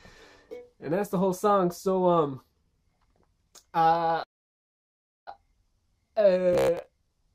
and that's the whole song. So um, uh, uh